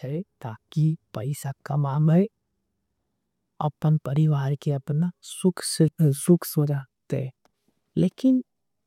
चाहिए ताकि पैसा कमामें अपन। परिवार के अपना सुक्स में जागते हैं लेकिन